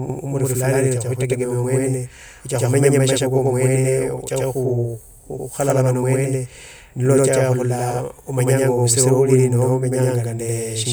o omuri fulani neochaka kautegemea omwene ochakha khumenya maisha kako omwene ochaka khukhalabana mwene noochia khula omanya busino buli bindu bilio